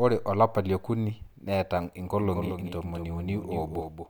Ore olapa le okuni neeta inkolong'I intomoni uni oobo